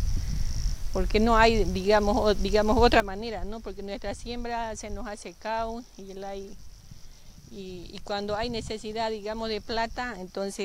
porque no hay, digamos, digamos otra manera, ¿no? Porque nuestra siembra se nos ha secado y, y, y cuando hay necesidad, digamos, de plata, entonces,